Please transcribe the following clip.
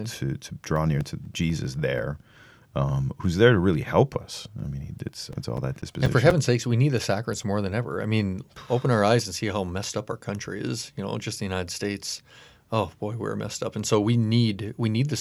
right. to, to draw near to Jesus there. Um, who's there to really help us. I mean, it's, it's all that disposition. And for heaven's sakes, we need the sacraments more than ever. I mean, open our eyes and see how messed up our country is. You know, just the United States. Oh boy, we're messed up, and so we need we need the